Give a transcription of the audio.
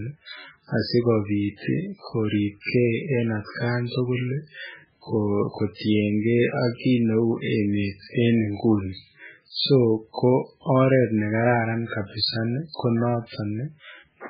ii asikobiit ii koribgei at Gaan tugul ii kotie gei kiit neu emeet nguni [so] oret nekararaan ko notoon nebo